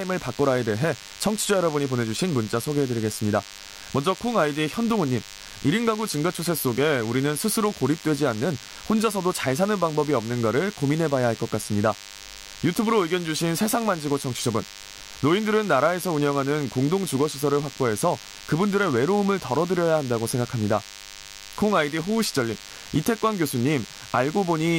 바꾸라에 대해 청취자 여러분이 보내주신 문자 소개해드리겠습니다. 먼저 콩 아이디 현동우님, 1인 가구 증가 추세 속에 우리는 스스로 고립되지 않는 혼자서도 잘 사는 방법이 없는가를 고민해봐야 할 것 같습니다. 유튜브로 의견 주신 세상 만지고 청취자분, 노인들은 나라에서 운영하는 공동주거시설을 확보해서 그분들의 외로움을 덜어드려야 한다고 생각합니다. 콩 아이디 호우시절님, 이태광 교수님, 알고 보니